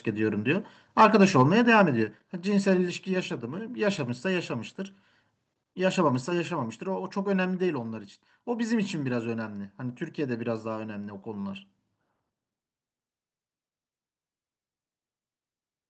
ediyorum diyor. Arkadaş olmaya devam ediyor. Ha, Cinsel ilişki yaşadı mı? Yaşamışsa yaşamıştır. Yaşamamışsa yaşamamıştır. O, o çok önemli değil onlar için. O bizim için biraz önemli. Hani Türkiye'de biraz daha önemli o konular.